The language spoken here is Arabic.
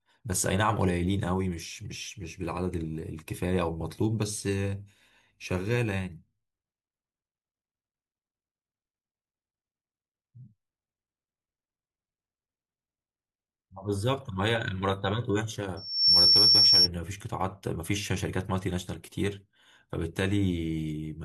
بس اي نعم قليلين قوي مش مش مش بالعدد ال- الكفايه او المطلوب بس آه، شغاله يعني آه، بالظبط ما هي المرتبات وحشه المرتبات وحشه لان مفيش قطاعات مفيش شركات مالتي ناشونال كتير فبالتالي